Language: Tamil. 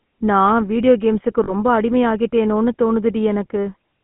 நான் வீடியோ கேம்ஸுக்கு ரொம்ப அடிமை ஆகிட்டேனோன்னு தோனுது டி எனக்கு.